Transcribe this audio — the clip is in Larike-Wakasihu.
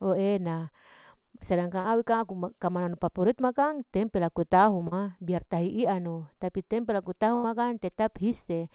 oo e'ena sedangkan awi kang makanan terfaforit makang tempe laku tahu ma, biar taha iyanu tapi tempe laku tahu makang tetap hise,